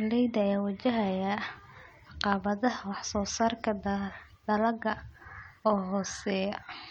Beeralayda ayaa wajahaya caqabadaha wax soo saarka dalagga oo hooseeya.